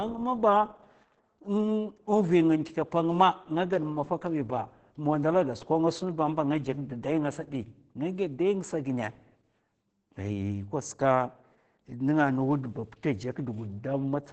nga maba in vi nga in ndikapa ngma nga gad mu maf kabi ba mu wandala gas ko nga sun ba a mba ngajè da dai nga sabi, nga ghèd dai ngsa gina ay kwaska nga na wud bab ta jèk da gudam a